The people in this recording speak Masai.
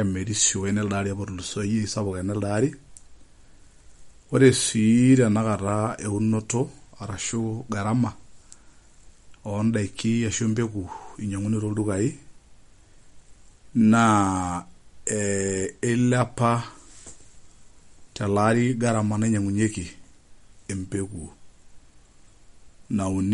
nelde ari apa otuluso ore si tenakata eunoto ondakini ashu ntapuka na ninche einyanguni toldukae na ilepa tolaati garama naunganyunyikeie nona tokitin nauni